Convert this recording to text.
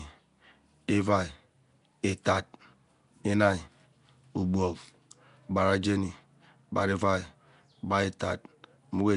ivai utat inihi ugbog ugbarajeni ugbara ivai ugbara ivat enua